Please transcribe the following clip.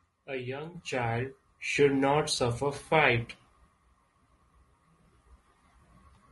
A young child should not suffer fright.